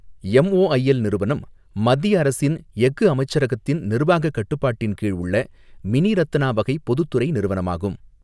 MOIL நிறுவனம், மத்திய அரசின் எஃகு அமைச்சகத்தின் நிர்வாகக் கட்டுப்பாட்டின் கீழ் உள்ள மினிரத்னா வகை பொதுத்துறை நிறுவனமாகும்.